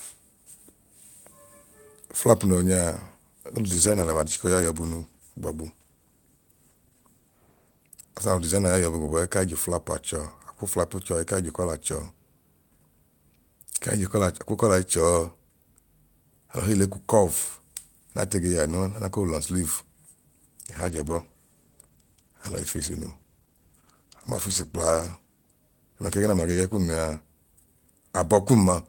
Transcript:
Flap noo yọ nyaa olu disain alẹwa nun chiko ya iyọbunu gbọbu, after naa lu disain a ya iyọbunu gbọbu ẹẹkai ju flap a chọọ aa akwu flapu chọọ ẹẹ kai j'ukọla chọọ kai jukọlaa ch kukọlai chọọ alọ hei le ku kọv n'ate ge yaanu a odan ko wu 'long sleeve' ẹhajẹ bọọ alọi fisi nu alọ fisi kplaa, aman k'ẹgẹẹ naa mia gee yẹkum lẹa abọ kum ma